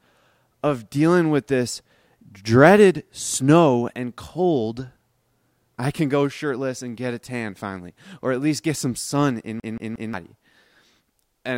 of dealing with this dreaded snow and cold, I can go shirtless and get a tan finally, or at least get some sun in body. And